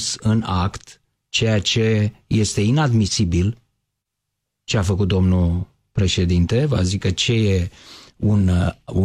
în act, ceea ce este inadmisibil, ce a făcut domnul președinte, va zic că ce e un, un,